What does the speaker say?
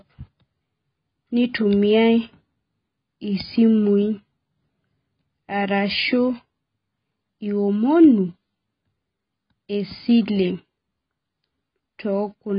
itumiai isumui ashu esimu tokuna